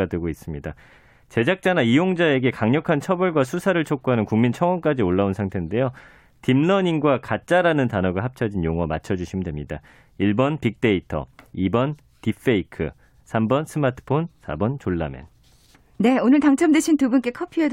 되고 있습니다. 제작자나 이용자에게 강력한 처벌과 수사를 촉구하는 국민청원까지 올라온 상태인데요. 딥러닝과 가짜라는 단어가 합쳐진 용어 맞춰주시면 됩니다. 1번 빅데이터, 2번 딥페이크, 3번 스마트폰, 4번 졸라맨. 네, 오늘 당첨되신 두 분께 커피와